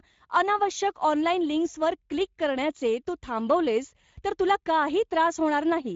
अनावश्यक ऑनलाइन लिंक्सवर क्लिक करण्याचे तू थांबवलेस तर तुला काही त्रास होणार नाही.